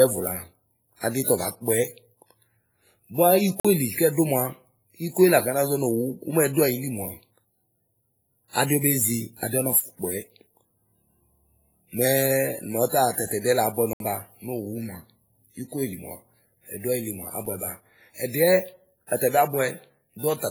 ɛvʋ la adi tɔba kpɛ. Bua ikoeli kɛdu mua, ikoe la kana ʒɔ nowu ku muɛdʋayi li mua, adiobeʒi adiɔnafɔ kpɛ. M nɔta tatɛdiɛ labʋɛnɔ ba, mowu mua, ikoeli mua ɛduayili mua abʋɛba ɛdiɛ ɔtabiabʋɛ du ɔtata